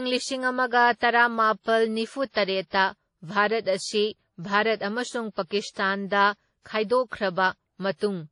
ꯂꯤꯁꯤꯡ ꯑꯃꯒ ꯇꯔꯥꯃꯥꯄꯜ ꯅꯤꯐꯨ ꯇꯔꯦꯠꯇ ꯚꯥꯔꯠ ꯑꯁꯤ ꯚꯥꯔꯠ ꯑꯃꯁꯨꯡ ꯄꯥꯀꯤꯁꯇꯥꯟꯗ ꯈꯥꯏꯗꯣꯛꯈ꯭ꯔꯕ ꯃꯇꯨꯡꯗ,